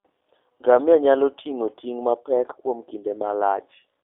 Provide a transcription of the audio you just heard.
Ngamia nyalo ting'o ting' mapek kuom kinde malach.